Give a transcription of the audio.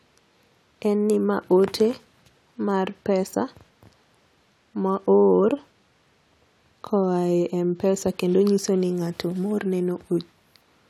en ni ma ote mar pesa ma oor ko oaye Mpesa kendo nyiso ni ng'ato ma oor ne